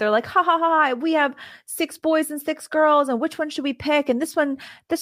They're like, ha ha ha, we have six boys and six girls, and which one should we pick? And this one, this